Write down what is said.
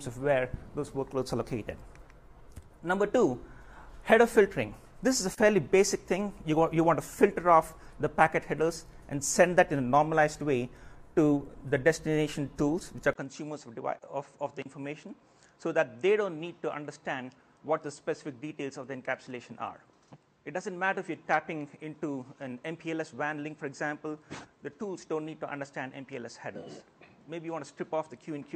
of where those workloads are located. Number two, Header filtering. This is a fairly basic thing. You, want, you want to filter off the packet headers and send that in a normalized way to the destination tools, which are consumers of, of, of the information, so that they don't need to understand what the specific details of the encapsulation are. It doesn't matter if you're tapping into an MPLS WAN link, for example, the tools don't need to understand MPLS headers. Maybe you want to strip off the Q and Q